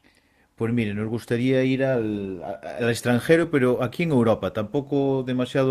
Pues mire, nos gustaría ir al, a- al extranjero, pero aquí en Europa, tampoco demasiado